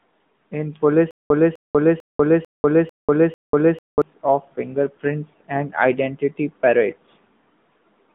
In policing, of fingerprints and identity parades.